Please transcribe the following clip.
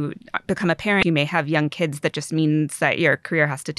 become a parent, you may have young kids. That just means that your career has to